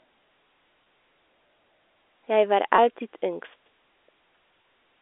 Jeg var alltid yngst.